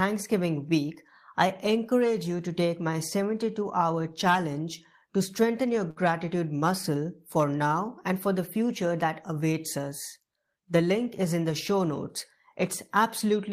Thanksgiving week, I encourage you to take my 72 hour challenge to strengthen your gratitude muscle for now and for the future that awaits us. The link is in the show notes. It's absolutely